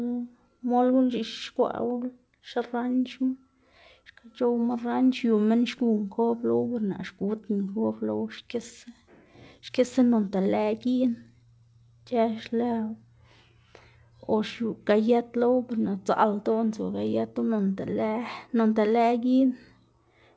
x̱iꞌk x̱ixkwaꞌwu xiranchma, xka c̲h̲owma ranch yu minn xgu nkob lowu ber naꞌ xgudna nkob lowu xkisa, xkisa noꞌnda lëꞌ giꞌn ic̲h̲ë xlëwu, or xiu gayet lowu naꞌ sdzaꞌlda ldoꞌná tsu gayet noꞌnda lëꞌ noꞌnda lëꞌ giꞌn,